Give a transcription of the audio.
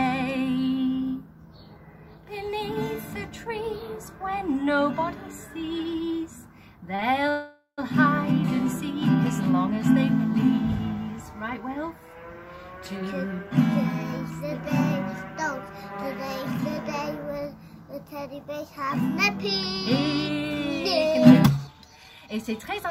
play. Beneath the trees when nobody sees, they'll hide and seek as long as they please. Right, Wealth? Today's the best dog, today's the teddy have Et c'est très